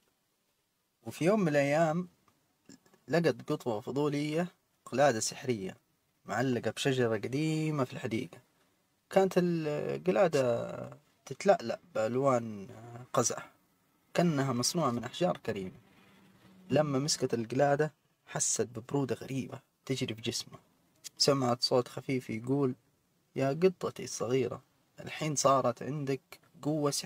وفي يوم من الأيام لجت جطوة فضولية قلادة سحرية معلجة بشجرة جديمة في الحديجة. كانت الجلادة تتلألأ بألوان قزح كأنها مصنوعة من أحجار كريمة، لم مسكت الجلادة، حست ببرودة غريبة تجري فى جسمها، سمعت صوت خفيف يجول يا جطتي الصغيرة الحين صارت عندك جوة